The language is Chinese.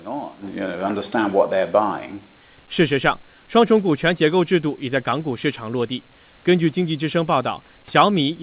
事实上，双重股权结构制度已在港股市场落地。根据经济之声报道，小米已